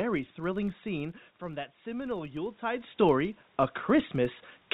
very thrilling scene from that seminal Yuletide story, A Christmas